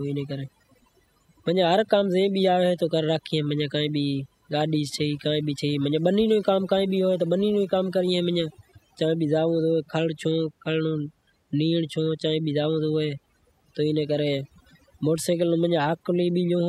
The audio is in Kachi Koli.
جاں، ماناں ہر کام جے بھی ہوئے او کرے راکھاں، بنی رو کام کائیں بھی ہوئے کام کریئے چاں بھی زائوں سوں موٹر سینکل ماناں ہاکلے بھی گیو